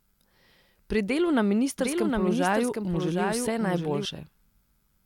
Pri delu na ministrskem položaju mu želi vse najboljše.